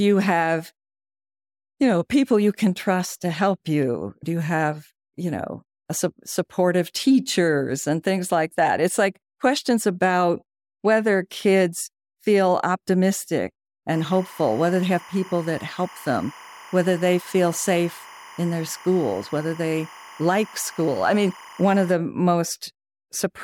do you have, you know, people you can trust to help you? Do you have, you know, a su- supportive teachers and things like that? It's like questions about whether kids feel optimistic and hopeful, whether they have people that help them, whether they feel safe in their schools, whether they like school. I mean, one of the most